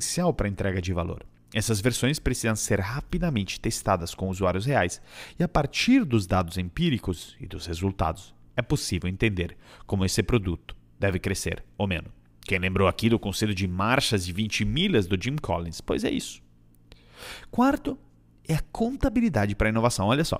essencial para a entrega de valor. Essas versões precisam ser rapidamente testadas com usuários reais e, a partir dos dados empíricos e dos resultados, é possível entender como esse produto deve crescer ou menos. Quem lembrou aqui do conselho de marchas de 20 milhas do Jim Collins? Pois é isso. Quarto, é a contabilidade para a inovação. Olha só,